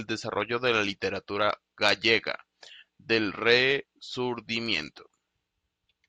desarrollo de la literatura gallega del Rexurdimento.